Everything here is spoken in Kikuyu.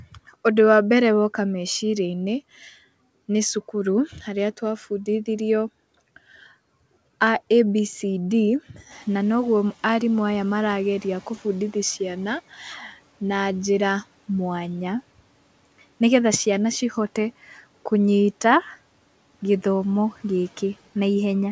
Ũndũ wa mbere woka meciria-inĩ, nĩ cukuru harĩa twabundithirio abcd na noguo arimũ aya marageria kũbundithia ciana, na njĩra mwanya nĩgetha ciana cihote kũnyita gĩthomo gĩkĩ na ihenya.